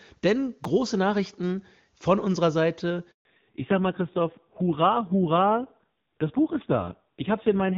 Denn große Nachrichten von unserer Seite. Ich sag mal, Christoph, hurra, hurra, das Buch ist da. Ich habe es in meinen